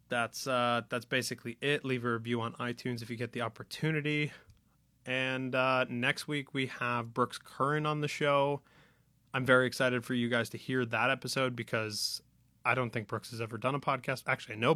that's uh, that's basically it. Leave a review on iTunes if you get the opportunity. And uh, next week we have Brooks Curran on the show. I'm very excited for you guys to hear that episode because I don't think Brooks has ever done a podcast. Actually, I know